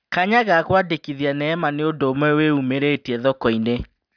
Kanya ga kũandĩkithia Neema nĩũndũ-ũmwe wĩyumĩrĩtie thokoinĩ.